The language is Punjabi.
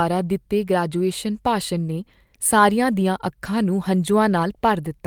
ਦੁਆਰਾ ਦਿੱਤੇ ਗ੍ਰੈਜੂਏਸ਼ਨ ਭਾਸ਼ਣ ਨੇ ਸਾਰਿਆਂ ਦੀਆਂ ਅੱਖਾਂ ਨੂੰ ਹੰਝੂਆਂ ਨਾਲ ਭਰ ਦਿੱਤਾ।